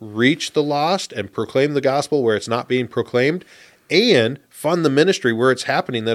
reach the lost and proclaim the gospel where it's not being proclaimed? and fund the ministry where it's happening that